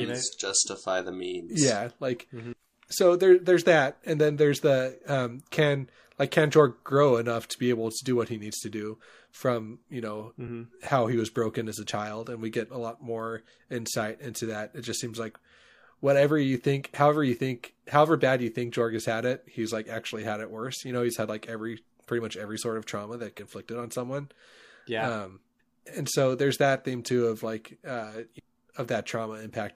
arguments justify the means yeah like mm-hmm. so there there's that and then there's the um, can like can Jorg grow enough to be able to do what he needs to do from you know mm-hmm. how he was broken as a child, and we get a lot more insight into that. It just seems like whatever you think, however you think, however bad you think Jorg has had it, he's like actually had it worse. You know, he's had like every pretty much every sort of trauma that conflicted on someone. Yeah. Um, and so there's that theme too of like uh, of that trauma impacting